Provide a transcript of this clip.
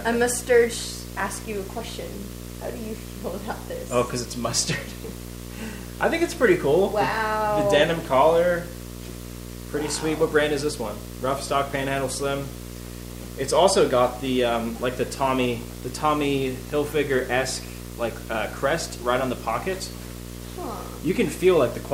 Thing. I must ask you a question. How do you feel about this? Oh, because it's mustard. I think it's pretty cool. Wow. The, the denim collar. Pretty wow. sweet. What brand is this one? Rough Stock Panhandle Slim. It's also got the um, like the Tommy the Tommy Hilfiger esque like uh, crest right on the pocket. Huh. You can feel like the